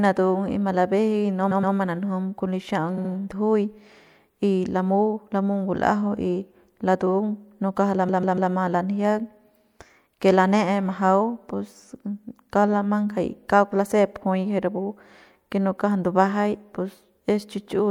natung y malabejey y no mananjum con lixa'aung ndujuy y la mu la mu ngul'ajau y latung y no kja lama lanjiang que lane'e majau pus kauk lamang jay kauk lasep juy rapu que no kja ndubajay pus es chi chu'u